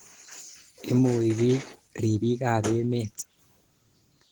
Imui piik ripik ap emet.